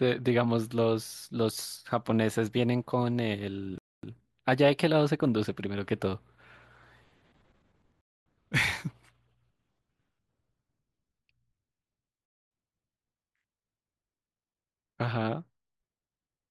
te- digamos, los, los japoneses vienen con el... ¿Allá de qué lado se conduce primero que todo? Ajá.